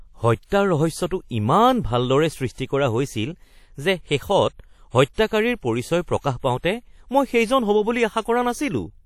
হত্যাৰ ৰহস্যটো ইমান ভালদৰে সৃষ্টি কৰা হৈছিল যে শেষত হত্যাকাৰীৰ পৰিচয় প্ৰকাশ পাওঁতে মই সেইজন হ'ব বুলি আশা কৰা নাছিলো